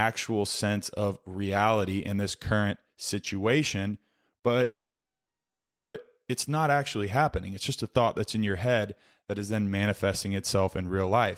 actual sense of reality in this current situation, but it's not actually happening. It's just a thought that's in your head that is then manifesting itself in real life.